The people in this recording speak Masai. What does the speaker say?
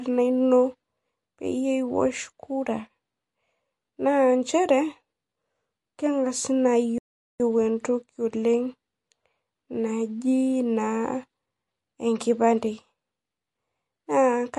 ino oeyie iwosh kura na nchere kengasai ayieu entoki naji enkipande na